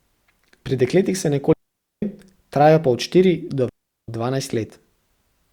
Pri dekletih se nekoliko trajajo pa od štiri do kot dvanajst let.